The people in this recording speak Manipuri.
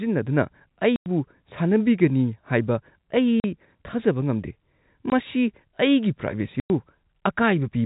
ꯁꯤꯖꯤꯟꯅꯗꯨꯅ ꯑꯩꯕꯨ ꯁꯥꯟꯅꯕꯤꯒꯅꯤ ꯍꯥꯏꯕ ꯑꯩ ꯊꯥꯖꯕ ꯉꯝꯗꯦ꯫ ꯃꯁꯤ ꯑꯩꯒꯤ ꯄ꯭ꯔꯥꯏꯕꯦꯁꯤꯕꯨ ꯑꯀꯥꯏꯕ